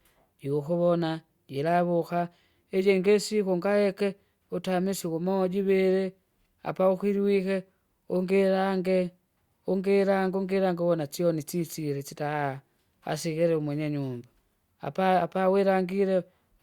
jikukuvona, jilavuka, ijingi isiku ngayeke, utamisiku moja iviri, apa ukijwike, ungilange, ungilange ungilange uona chione chitsile chitaha, asikile umwenye nyumba. Apa- apawilangire,